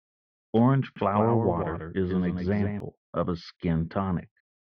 Orange flower water is an example of a skin tonic.